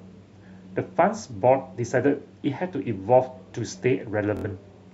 the fund's board decided it had to evolve to stay relevant